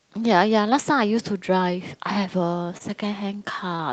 ya ya last time I used to drive I have a second hand car